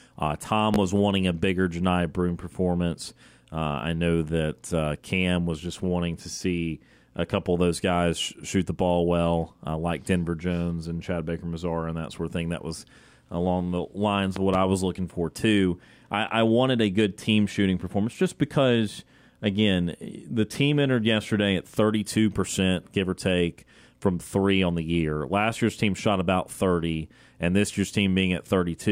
uh, Tom was wanting a bigger Johni Broome performance. Uh, I know that uh, Cam was just wanting to see a couple of those guys sh- shoot the ball well, uh, like Denver Jones and Chad Baker Mazara and that sort of thing. That was along the lines of what I was looking for too. I, I, wanted a good team shooting performance just because, again, the team entered yesterday at 32%, give or take, from three on the year. Last year's team shot about 30, and this year's team being at 32